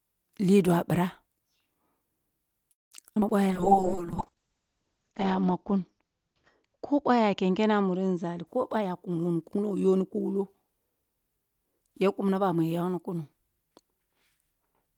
lidua birah amma ɓoh aya wo wolo, aya makkun, ko ɓoh a ya kenene a nzali, ko ɓoh aya kuni ni kuno yo ni kuloh ya kum na bamu yak kuno,